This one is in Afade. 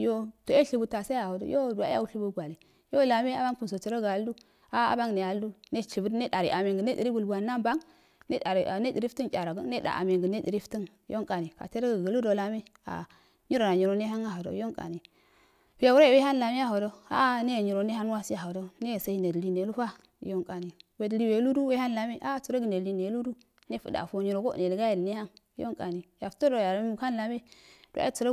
iyo to e shibutsaye ahodo yoduwa e yaushubu gwale yolame abankunso sərogi aludo a'a abangne aluludu neshiburə ne dani ame ngən ne dəri gulguan namban ne dani ne dəniftan tchrogən nedari dnengən nedəri atən yoinkani katedogi əludo lame a nyiroda nyironhangahodo a ya wre e we hang lame a hodo a'a neye nyiro nehamglwasi ahwado neyo bei nedili neduta yolkari wedili weludu we hang lame a'a sərogi nedili. neludu ne fuda fu'o nyiroso dənelgayo nehang yaru yalnkani yafto yaru mughang larne puwan səro